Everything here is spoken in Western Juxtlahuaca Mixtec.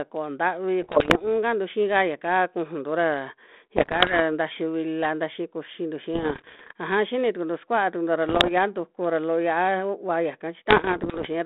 ko'o ntavi, ko'o ñuu kantu xii ka yaka kujuntura, yiaka ra ntaxi vila ntaxi kuxintu xia, aja xini tukuntu sukua tukuntua ra loo yia'a ntuku ra loo yia'a u'va yaka chitaa tukuntu xiira